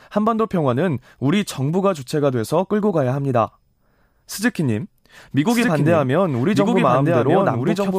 한반도 평화는 우리 정부가 주체가 돼서 끌고 가야 합니다. 스즈키님, 미국이 반대하면 우리 정부 마음대로 남북